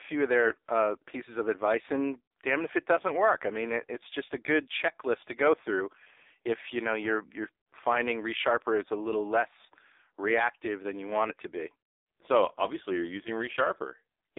few of their uh, pieces of advice, and damn if it doesn't work. I mean, it, it's just a good checklist to go through if, you know, you're, you're finding Resharper is a little less reactive than you want it to be. So, obviously, you're using Resharper.